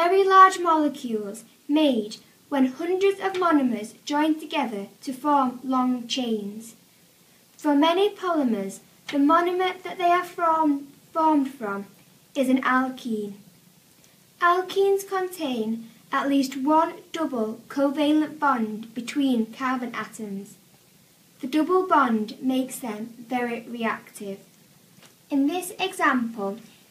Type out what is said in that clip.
very large molecules made when hundreds of monomers join together to form long chains. For many polymers, the monomer that they are formed from is an alkene. Alkenes contain at least one double covalent bond between carbon atoms. The double bond makes them very reactive. In this example,